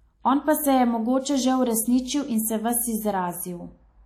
On pa se je mogoče že uresničil in se ves izrazil.